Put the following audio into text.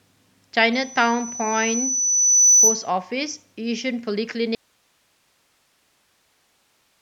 Chinatown Point Post Office Yishun Polyclinic